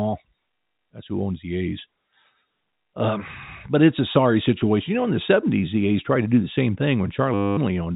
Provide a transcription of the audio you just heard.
mall, that's who owns the A's. Um, but it's a sorry situation. You know, in the 70s, the A's tried to do the same thing when Charlie Finley owned